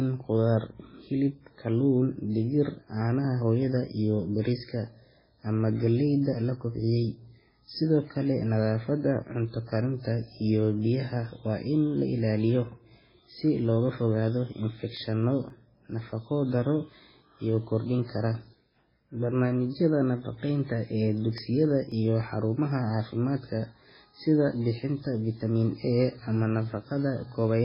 khudaar, hilib, kalluun, digir, caanaha hooyada iyo bariiska ama galleyda la kobciyay. Sidoo kale, nadaafadda cunto karinta iyo biyaha waa in la ilaaliyo si looga fogaado infekshanno nafaqo darrada sii kordhin kara. Barnaamijyada nafaqeynta ee dugsiyada iyo xarumaha caafimaadka sida bixinta vitamin A ama nafaqada kaabayaasha